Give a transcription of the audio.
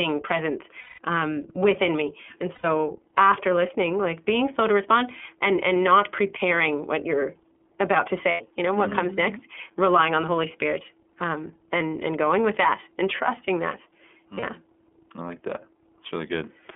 presence um, within me and so after listening like being slow to respond and and not preparing what you're about to say you know what mm comes mm-hmm. next relying on the holy spirit um, and and going with that and trusting that mm yeah i like that that's really good